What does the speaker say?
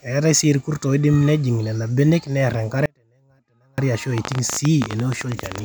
eetai sii irkut ooidim nejing nena benek neer enkare aashu eiting sii eneoshi olchani